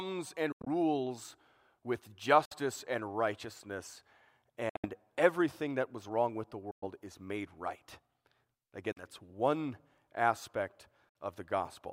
comes and rules with justice and righteousness, and everything that was wrong with the world is made right. Again, that's one aspect of the gospel.